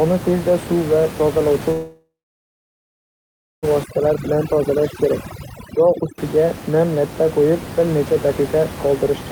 dog'ni tezda suv va tozalovchi vositalar bilan tozalash kerak. Dog' ustiga nam latta qo'yib bir necha daqiqa qoldirish